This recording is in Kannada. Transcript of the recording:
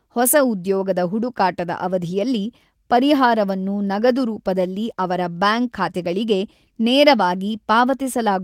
ಹೊಸ ಉದ್ಯೋಗದ ಹುಡುಕಾಟದ ಅವಧಿಯಲ್ಲಿ ಪರಿಹಾರವನ್ನು ನಗದು ರೂಪದಲ್ಲಿ ಅವರ ಬ್ಯಾಂಕ್ ಖಾತೆಗಳಿಗೆ ನೇರವಾಗಿ ಪಾವತಿಸಲಾಗುವುದು.